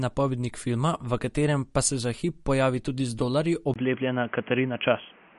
napovednik filma, v katerem pa se za hip pojavi tudi z dolarji oblepljena Katarina Čas.